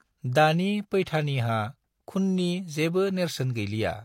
दानि पैठानीहा खुन्नि जेबो नेरसोन गैलिया।